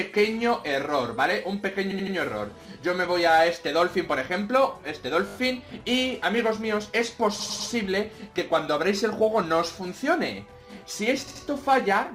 pequeño error, ¿vale? Un pequeño error. Yo me voy a este Dolphin, por ejemplo, este Dolphin, y, amigos míos, es posible que cuando abréis el juego no os funcione. Si esto falla,